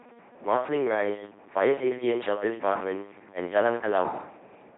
Marsiling Rise Fire Safety and Shelter department and Jalan Kelawar